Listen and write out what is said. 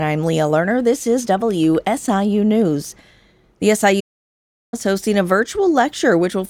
I'm Leah Lerner. This is WSIU News. The SIU is hosting a virtual lecture which will